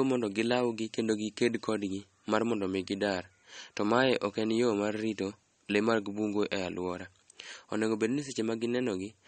mondo gilaw gi kendo giked kodgi, mar mondo omi gidar. To mae ok en yo mar rito lee mag bungu e alwora. Onego obedni seche ma gineno gi,